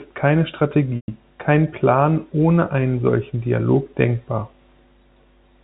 ist keine Strategie, kein Plan ohne einen solchen Dialog denkbar.